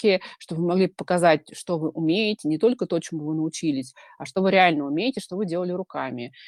чтобы вы могли показать, что вы умеете, не только то, чему вы научились, а что вы реально умеете, что вы делали руками.